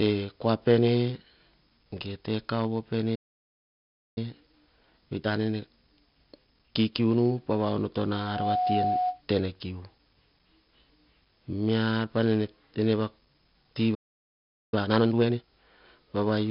okua pene. Ge tekauvo pene panene kiukiu nu pats va onoto nau a ar vati wui tenene kiu ma miar ene va nanao en